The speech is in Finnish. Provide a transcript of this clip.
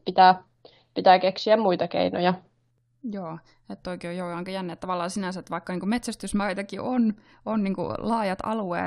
pitää, pitää keksiä muita keinoja. Joo, että toikin on joo, aika jännä, että tavallaan sinänsä, että vaikka niin metsästysmaitakin on, on niin laajat alueet